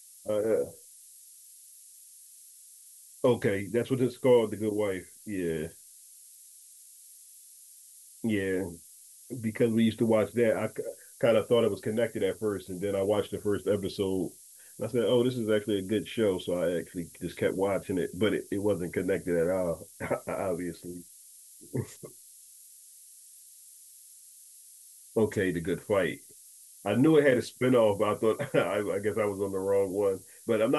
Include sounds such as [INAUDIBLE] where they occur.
Uh, uh, okay, that's what it's called, The Good Wife. Yeah, yeah. because we used to watch that, I kind of thought it was connected at first, and then I watched the first episode. And I said, "Oh, this is actually a good show," so I actually just kept watching it, but it, it wasn't connected at all, [LAUGHS] obviously. Okay, the good fight. I knew it had a spinoff, but I thought [LAUGHS] I, I guess I was on the wrong one. But I'm